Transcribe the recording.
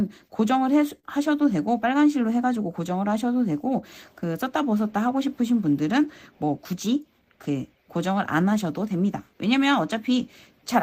고정을 해, 하셔도 되고 빨간 실로 해가지고 고정을 하셔도 되고 그 썼다 벗었다 하고 싶으신 분들은 뭐 굳이 그 고정을 안 하셔도 됩니다. 왜냐면 어차피 잘